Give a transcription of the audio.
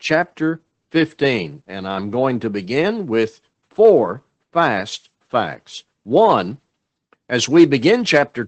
chapter 15, and I'm going to begin with 4 fast facts. One, as we begin chapter